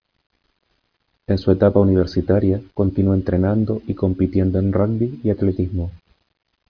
En su etapa universitaria continuó entrenando y compitiendo en rugby y atletismo.